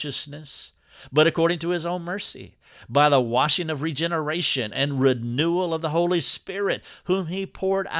righteousness, but according to his own mercy, by the washing of regeneration and renewal of the Holy Spirit, whom he poured